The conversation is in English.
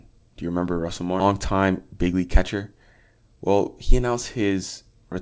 Do you remember Russell Martin, longtime big league catcher? Well, he announced his